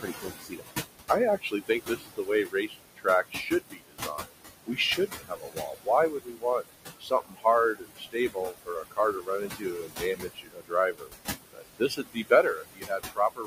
Pretty cool to see that. I actually think this is the way race tracks should be designed. We shouldn't have a wall. Why would we want something hard and stable for a car to run into and damage a driver? Uh, this would be better if you had proper